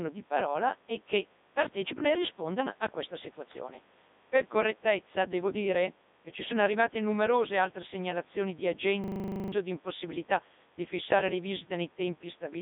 di parola e che partecipino e rispondano a questa situazione. Per correttezza devo dire che ci sono arrivate numerose altre segnalazioni di agende chiuse di impossibilità di fissare le visite nei tempi stabiliti.